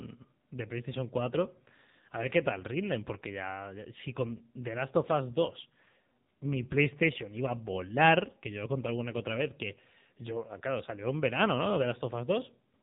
de PlayStation 4, a ver qué tal rinden, porque ya, si con The Last of Us 2 mi PlayStation iba a volar, que yo he contado alguna que otra vez, que yo, claro, salió en verano, ¿no? The Last of Us 2